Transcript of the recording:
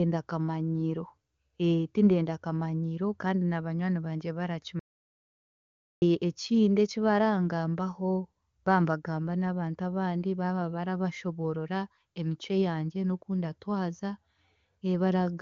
akamanyiiro. Tindenda akamanyiiro kandi na banywani bangye barakimanya. Ekindi eki barangambaho baaba nibagamba n'abantu abandi ba barabashoboorora emicwe yangye n'oku ndatwaza baragamba